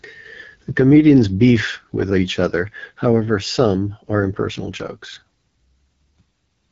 The comedians "beef" with each other; however, some are impersonal jokes.